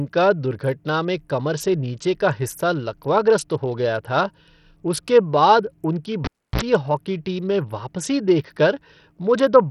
का दुर्घटना में कमर से नीचे का हिस्सा लकवाग्रस्त हो गया था, उसके बाद उनकी भारतीय हॉकी टीम में वापसी देखकर मुझे तो